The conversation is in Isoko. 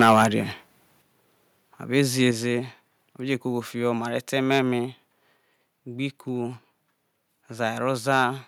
na warie mere ze ye ze mare koko fio ma re̱ to ememe gbe iku za ero za